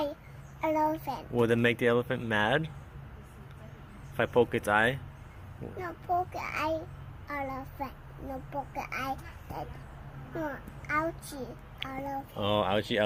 Elephant. Will it make the elephant mad? If I poke its eye? No poke eye. Elephant. No poke eye. Ouchie elephant. Oh, Ouchie